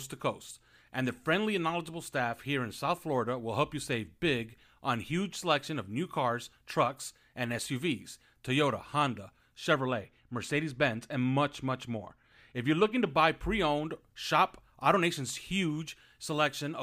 to coast, and the friendly and knowledgeable staff here in South Florida will help you save big on huge selection of new cars, trucks, and SUVs, Toyota, Honda, Chevrolet, Mercedes-Benz, and much, much more. If you're looking to buy pre-owned, shop AutoNation's huge selection